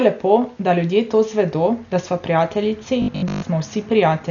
lepo, da ljudje to zvedo, da sva prijateljici in da smo vsi prijatelji.